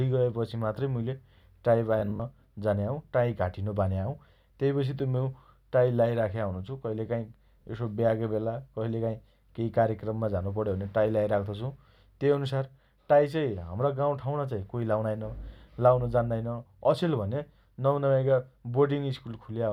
गएपछि मात्रै मुइले टाइ बान्न जान्या हुँ । टाइ घाँटीनो बान्या हुँ । तेइपछि त मु टाइ लाइराख्या हुनोछु । कहिलेकाहीँ यसो ब्याका बेला कहिले केइ कार्यक्रममा झानो पण्यो भने टाइ लाइ राख्तो छु । तेइ अनुसार टाइ चाइ हम्रा गाउँठाउम्णा कोइ लाउनाइन । लाउन जान्नाइन । अछेल भने नम्नमाइका बोडिङ स्कुल खुल्या